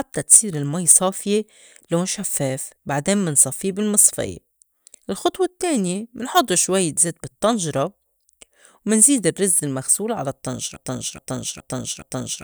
حتّى تصير المي صافية لون شفّاف بعدين منصفّي بالمصفاية، الخطوى التّانية منحُط شويّة زيت بالطّنْجرة ومنزيد الرّز المغسول على الطّنْجرة